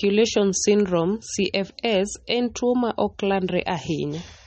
fasciculation syndrome (CFS) en tuwo ma ok landre ahinya.